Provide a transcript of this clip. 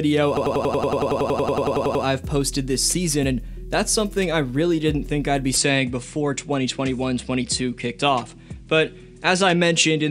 video I've posted this season, and that's something I really didn't think I'd be saying before 2021-22 kicked off. But as I mentioned in those prior vids, these Cavs